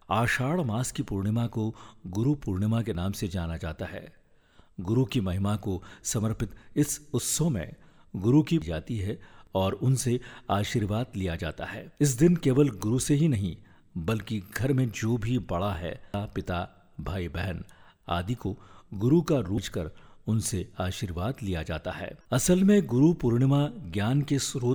आषाढ़ मास की पूर्णिमा को गुरु पूर्णिमा के नाम से जाना जाता है गुरु की महिमा को समर्पित इस उत्सव में गुरु की जाती है और उनसे आशीर्वाद लिया जाता है इस दिन केवल गुरु से ही नहीं बल्कि घर में जो भी बड़ा है पिता भाई बहन आदि को गुरु का रूप समझकर उनसे आशीर्वाद लिया जाता है असल में गुरु पूर्णिमा ज्ञान के स्रोत